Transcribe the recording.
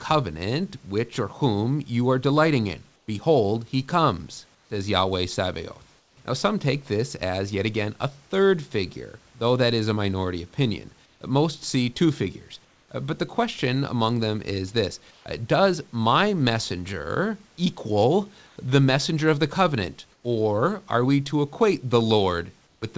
covenant, which or whom you are delighting in. Behold, he comes, says Yahweh Sabaoth. Now, some take this as yet again a third figure, though that is a minority opinion. Most see two figures uh, but the question among them is this uh, Does my messenger equal the messenger of the covenant? Or are we to equate the Lord with the